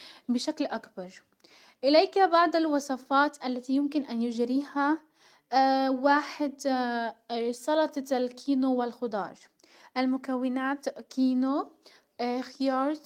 بشكل اكبر، اليك بعض الوصفات التي يمكن ان يجريها واحد سلطة الكينو والخضار. المكونات، كينو خيار